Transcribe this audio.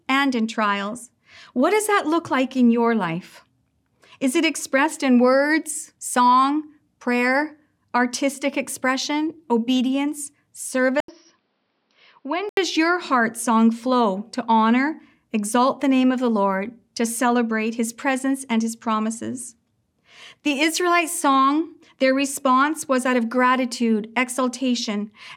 and in trials. What does that look like in your life? Is it expressed in words, song, prayer, artistic expression, obedience, service? When does your heart song flow to honor, exalt the name of the Lord, to celebrate his presence and his promises? The Israelite song, their response was out of gratitude, exaltation,